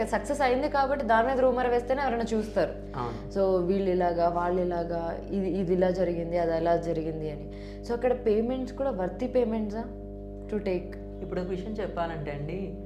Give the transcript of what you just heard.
success అయింది కాబట్టి దాని మీద రూమర్ వేస్తేనే ఎవరైనా చూస్తారు సో వీళ్ళు ఇలాగా వాళ్ళు ఇలాగా ఇది ఇది ఇలా జరిగింది అది అలా జరిగింది అని సో అక్కడ పేమెంట్స్ కూడా వర్తి పేమెంట్సా టు టేక్ ఇప్పుడు ఒక విషయం చెప్పాలంటే అండి